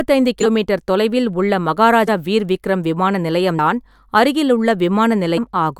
ஐந்து மீட்டர் தொலைவில் உள்ள மகாராஜா வீர் விக்ரம் விமான நிலையம்தான் அருகிலுள்ள விமான நிலையம்